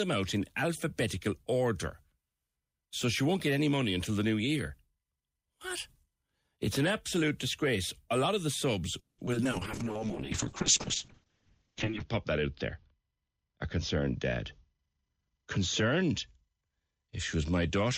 them out in alphabetical order, so she won't get any money until the new year. What? It's an absolute disgrace. A lot of the subs will now have no money for Christmas. Can you pop that out there? A concerned dad. Concerned? if she was my daughter,